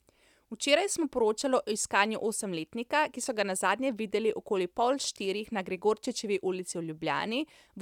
Včeraj smo poročali o iskanju osemletnika, ki so ga nazadnje videli okoli pol štirih na Gregorčičevi ulici v Ljubljani,